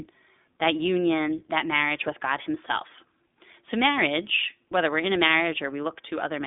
that union that marriage with god himself so, marriage, whether we're in a marriage or we look to other